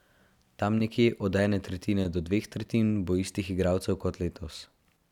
Tam nekje od ene tretjine do dveh tretjin bo istih igralcev kot letos.